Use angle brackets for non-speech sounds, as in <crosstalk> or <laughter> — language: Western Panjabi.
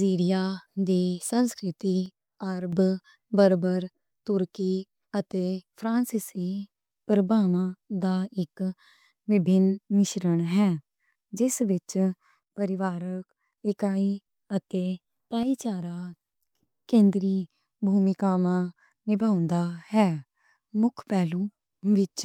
الجیریا دی سنسکرتی عرب، بربر، ترکی اتے فرانسیسی پرابھاواں دا اک ویبھِن شناخت ہے۔ جس وچ پریوارک اکائی اتے کندری <hesitation> بھومیکا میں نبھاؤندا ہے۔ مکھ پہلو وچ